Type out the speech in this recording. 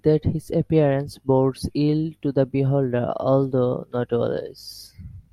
that his appearance bodes ill to the beholder, although not always.